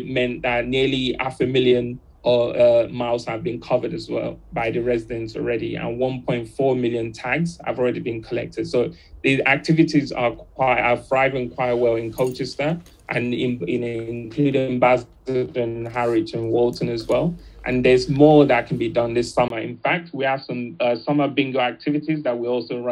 meant that nearly half a million or uh, miles have been covered as well by the residents already, and 1.4 million tags have already been collected. So the activities are quite are thriving quite well in Colchester and in, in including Basildon, and Harwich and Walton as well. And there's more that can be done this summer. In fact, we have some uh, summer bingo activities that we're also